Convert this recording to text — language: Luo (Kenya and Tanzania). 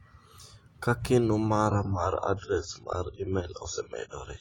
Ka keno mara mar adres mar imel osemedore.